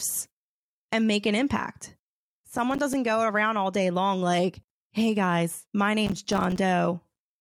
and make an impact. Someone doesn't go around all day long like, hey guys, my name's John Doe